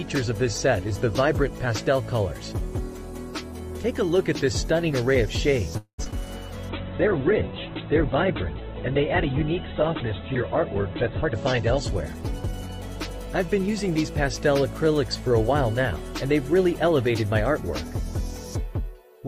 features of this set is the vibrant pastel colors. Take a look at this stunning array of shades. They're rich, they're vibrant, and they add a unique softness to your artwork that's hard to find elsewhere. I've been using these pastel acrylics for a while now, and they've really elevated my artwork.